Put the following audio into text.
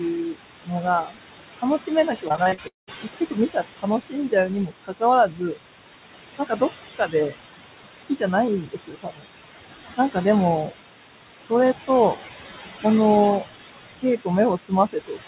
いうのが楽しめなくはないけど、結局見た楽しんじゃうにもかかわらず、なんかどっかで好きじゃないんですよ、多分。なんかでも、それと、この稽古目を澄ませてっていう